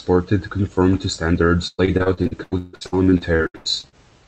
exported conform to standards laid out in Codex Alimentarius.